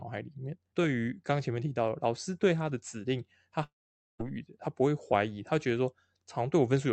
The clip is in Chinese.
海里面。对于刚刚前面提到老师对他的指令，他豫的，他不会怀疑，他觉得说常对我分数有